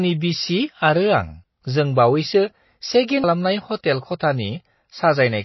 बिसि आरो आं जों बावैसो चेक इन खालामनाय हटेल खथानि साजायनायखौ